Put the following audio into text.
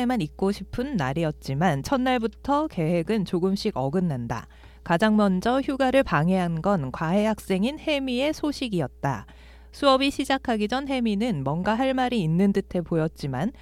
있고 싶은 날이었지만 첫날부터 계획은 조금씩 어긋난다. 가장 먼저 휴가를 방해한 건 과외 학생인 혜미의 소식이었다. 수업이 시작하기 전 혜미는 뭔가 할 말이 있는 듯해 보였지만